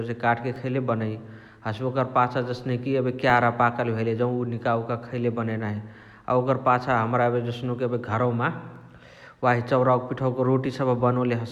रोझे काटके खैले बनइ । हसे ओकर पाछा जसनेकी क्यारा पाकल भेले जौ उ निका उकाके खैले बनइ नाही । ओकर पाछ एबे हमरा एबे कस्नुक घरवमा वाही चौरावक पिठवक रोटी सबह बनोले